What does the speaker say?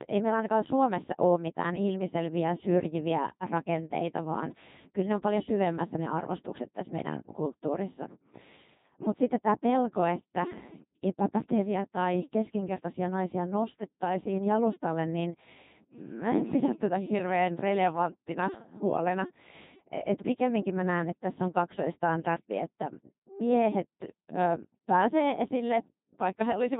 ei meillä ainakaan Suomessa ole mitään ilmiselviä syrjiviä rakenteita, vaan kyllä ne on paljon syvemmässä ne arvostukset tässä meidän kulttuurissa. Mutta sitten tämä pelko, että epäpäteviä tai keskinkertaisia naisia nostettaisiin jalustalle, niin mä en pidä tätä hirveän relevanttina huolena. E-, et pikemminkin mä näen, että tässä on kaksoistandardi, että miehet ö, pääsee esille vaikka he olisivat